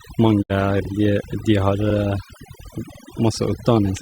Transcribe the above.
Mange, de e de har masse utdannelse.